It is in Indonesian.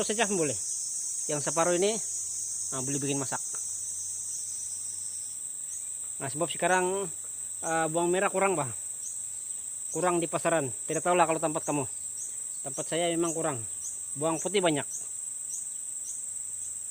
saja boleh. Yang separuh ini uh, boleh bikin masak. Nah, sebab sekarang uh, bawang merah kurang, bah, Kurang di pasaran. Tidak tahulah kalau tempat kamu. Tempat saya memang kurang. Bawang putih banyak.